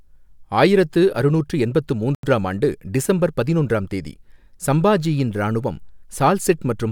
ஆயிரத்து அறுநூற்று எண்பத்து மூன்றாம் ஆண்டு டிசம்பர் பதினொன்றாம் தேதி, ஸம்பாஜீயின் இராணுவம் ஸால்ஸெட் மற்றும்